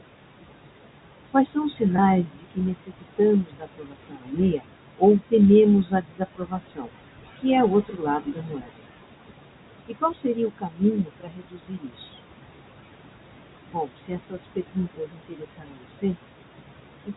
Quais são os sinais de que necessitamos da aprovação alheia ou tememos a desaprovação, que é o outro lado da moeda. E qual seria o caminho para reduzir isso? Bom, se essas perguntas interessaram você, então